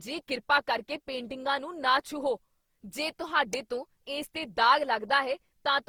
ਜੀ, ਕਿਰਪਾ ਕਰਕੇ ਪੇਂਟਿੰਗਾਂ ਨੂੰ ਨਾ ਛੂਹੋ! ਜੇ ਤੁਹਾਡੇ ਤੋਂ ਇਸ 'ਤੇ ਦਾਗ ਲੱਗਦਾ ਹੈ, ਤਾਂ